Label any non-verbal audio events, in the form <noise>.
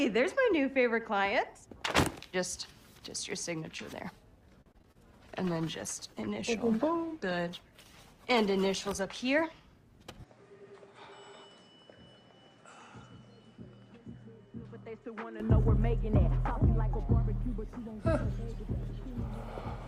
there's my new favorite client. Just, just your signature there. And then just initial. Good. And initials up here. But they still wanna know we're making it. like a barbecue, but you not <laughs>